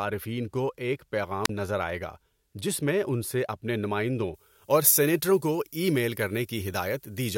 صارفین کو ایک پیغام نظر آئے گا جس میں ان سے اپنے نمائندوں اور سینیٹروں کو ای میل کرنے کی ہدایت دی